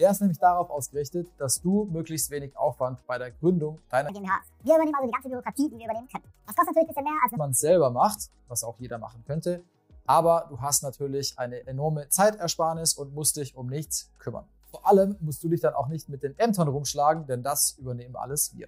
Der ist nämlich darauf ausgerichtet, dass du möglichst wenig Aufwand bei der Gründung deiner GmbH hast. Wir übernehmen also die ganze Bürokratie, die wir übernehmen können. Das kostet natürlich ein bisschen mehr, als wenn man es selber macht, was auch jeder machen könnte. Aber du hast natürlich eine enorme Zeitersparnis und musst dich um nichts kümmern. Vor allem musst du dich dann auch nicht mit den Ämtern rumschlagen, denn das übernehmen alles wir.